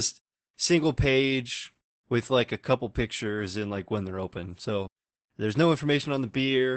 just single page with like a couple pictures and like when they're open. So there's no information on the beer,